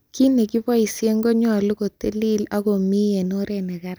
Kit nekiboishen konyolu ko tilil ak komi en oret nekararan.